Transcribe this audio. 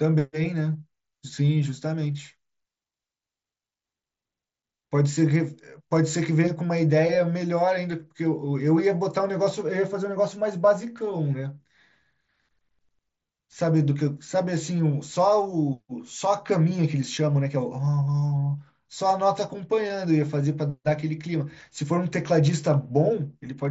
também, né? Sim, justamente. Pode ser que, pode ser que venha com uma ideia melhor ainda, porque eu, eu ia botar um negócio, eu ia fazer um negócio mais basicão, né? Sabe do que, eu- sabe assim, o- só o, só a caminha que eles chamam, né? Que é o, "Ah", só a nota acompanhando, eu ia fazer para dar aquele clima. Se for um tecladista bom, ele pode